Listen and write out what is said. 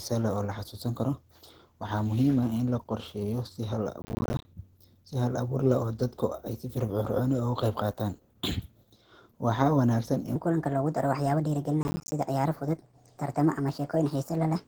Waa muhiim ah in la qorsheeyo si hal-abuur leh si dadka sii firfircoonaan leh uga qayb qaataan. Waxa wanaagsan in kulanka lagu daro wax dhiirigelinayo sida ciyaaro fudud, tartamo, ama sheekooyin xiiso leh